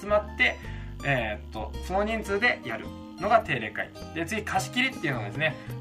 集まって、えーと、その人数でやるのが定例会で次貸し切りっていうのはですね